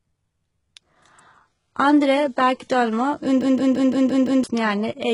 André Bergdølmo bosnierne